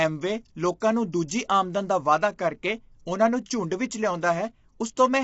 'Amway' ਲੋਕਾਂ ਨੂੰ ਦੂਜੀ ਆਮਦਨ ਦਾ ਵਾਅਦਾ ਕਰਕੇ ਉਨ੍ਹਾਂ ਦੇ ਝੁੰਡ ਵਿੱਚ ਲਿਆਉਂਦਾ ਹੈ, ਉਸ ਤੋਂ ਮੈਂ